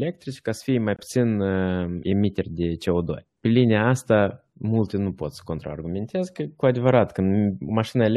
electrice ca să fie mai puțin uh, emiteri de CO2. Pe linia asta, multe nu pot să contraargumentez că cu adevărat, că mașina